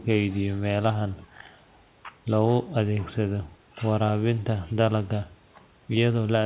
kedhiyo melahan, in lagu adhegsatho warawinta dalaga biyaha iyadho la